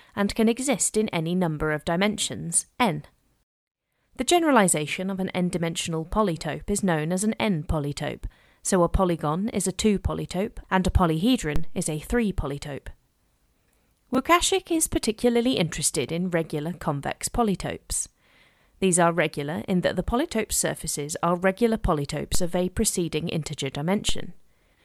and can exist in any number of dimensions, n. The generalization of an n dimensional polytope is known as an n polytope, so a polygon is a 2 polytope and a polyhedron is a 3 polytope. Łukaszyk is particularly interested in regular convex polytopes. These are regular in that the polytope surfaces are regular polytopes of a preceding integer dimension.